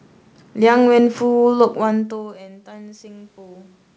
Liang Wenfu Loke Wan Tho and Tan Seng Poh